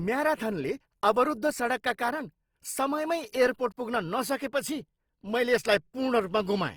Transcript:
म्याराथनले अवरुद्ध सडकका कारण समयमै एयरपोर्ट पुग्न नसकेपछि मैले यसलाई पूर्ण रूपमा गुमाएँ।